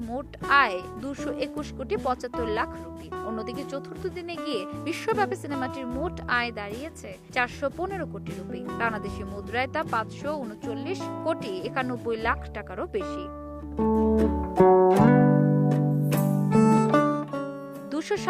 মোট আয় দুশো একুশ কোটি পঁচাত্তর লাখ রুপি অন্যদিকে চতুর্থ দিনে গিয়ে বিশ্বব্যাপী সিনেমাটির মোট আয় দাঁড়িয়েছে চারশো পনেরো কোটি রুপি বাংলাদেশি মুদ্রায় তা পাঁচশো উনচল্লিশ কোটি একানব্বই লাখ টাকারও বেশি